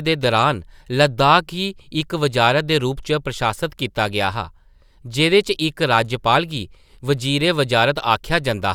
दे दुरान लद्दाख गी इक वज़ारत दे रूप च प्रशासत कीता गेआ हा, जेह्‌‌‌दे च इक राज्यपाल गी वज़ीर-ए-वज़ारत आखेआ जंदा